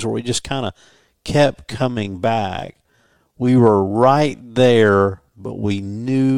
where we just kind of kept coming back we were right there, but we knew